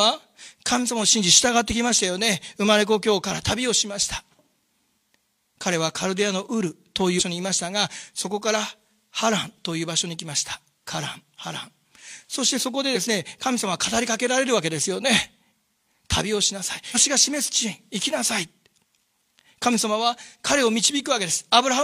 は神様を信じ従ってきましたよね。生まれ故郷から旅をしました。彼はカルデアのウルとい所にいましたが、そこからハランという場所に来ましたカランハランそしてそこでですね神様は語りかけられるわけですよね旅をしなさい私が示す地に行きなさい神様は彼を導くわけですアブラハ